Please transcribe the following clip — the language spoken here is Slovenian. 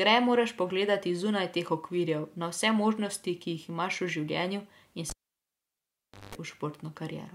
gre, moraš pogledati zunaj teh okvirov, na vse možnosti, ki jih imaš v življenju, in v športno kariero.